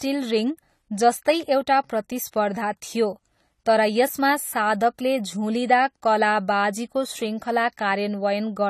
still ring जस्तै एउटा प्रतिस्पर्धा थियो, तर यसमा साधकले झुलिँदा कलाबाजीको शृङ्खला कार्यान्वयन